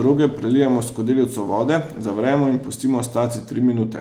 droge prelijemo s skodelico vode, zavremo in pustimo stati tri minute.